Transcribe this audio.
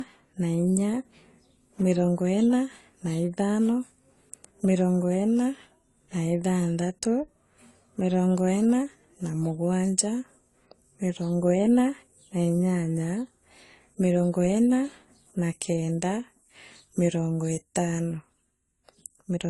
na inya, mirongo ina na ithano, mirongo ina na ithanthatu, mirongo ina na mugwanja, mirongo ina na inyanya, mirongo ina na kenda, mirongo itano, mirongo